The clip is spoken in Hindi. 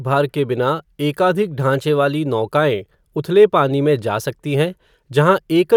भार के बिना, एकाधिक ढाँचे वाली नौकाएँ उथले पानी में जा सकती हैं जहां एकल